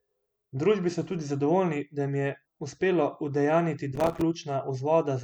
V družbi so tudi zadovoljni, da jim je uspelo udejanjiti dva ključna vzvoda